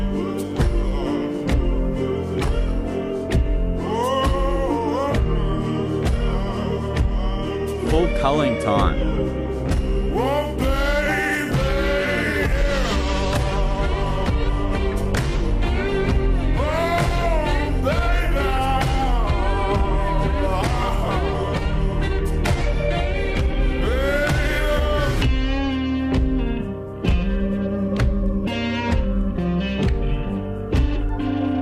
culling time.